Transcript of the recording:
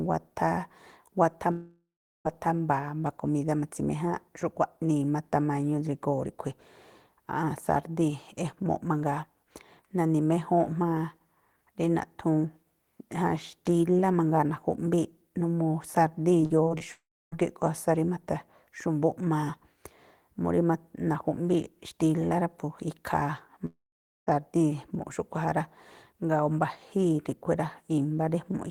nguáthá, nguáthá nguáthá mba̱a̱ mbá komídá ma̱tsi̱méjáánꞌ, xúꞌkhui̱ aꞌnii má tamáñú drígóo̱ ríꞌkhui̱ sardíi̱n ejmu̱ꞌ mangaa. Na̱ni̱méjúnꞌ jma̱a rí naꞌthúún jan xtílá mangaa. Na̱ju̱ꞌmbíi̱ꞌ numuu sardíi̱n iyoo xú kógíꞌ kósá rí matha̱xu̱mbúꞌmaa. Mú rí ma̱ na̱ju̱ꞌmbíi̱ꞌ xtílá rá, po ikhaa sardíi̱n ejmu̱ꞌ xúꞌkhui̱ ja rá, jngáa̱ mba̱jíi̱ ríꞌkhui̱ rá, i̱mba̱ rí ejmu̱ꞌ